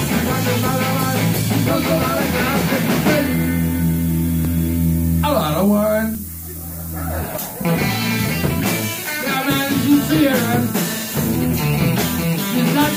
and I just out of line. She broke a lot of grass. and baby, a lot of wine. yeah, man, did you see her, man. She's not